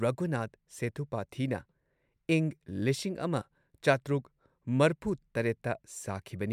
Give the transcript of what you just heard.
ꯔꯘꯨꯅꯥꯊ ꯁꯦꯊꯨꯄꯥꯊꯤꯅ ꯏꯪ ꯂꯤꯁꯤꯡ ꯑꯃ ꯆꯥꯇ꯭ꯔꯨꯛ ꯃꯔꯐꯨ ꯇꯔꯦꯠꯇ ꯁꯥꯈꯤꯕꯅꯤ꯫